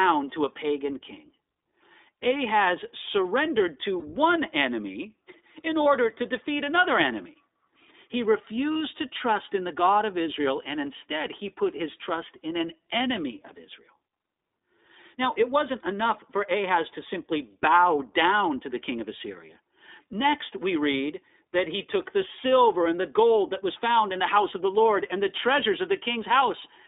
to a pagan king. Ahaz surrendered to one enemy in order to defeat another enemy. He refused to trust in the God of Israel, and instead he put his trust in an enemy of Israel. Now, it wasn't enough for Ahaz to simply bow down to the king of Assyria. Next, we read that he took the silver and the gold that was found in the house of the Lord and the treasures of the king's house,